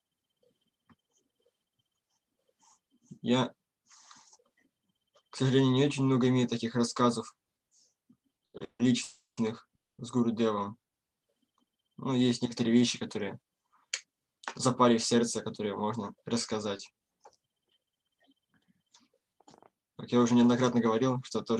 Я, к сожалению, не очень много имею таких рассказов личных с Гуру Девом. Но ну, есть некоторые вещи, которые запали в сердце, которые можно рассказать. Как я уже неоднократно говорил, что тоже